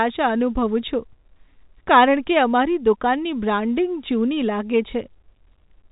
નિરાશા અનુભવું છું, કારણ કે અમારી દુકાનની બ્રાન્ડિંગ જૂની લાગે છે.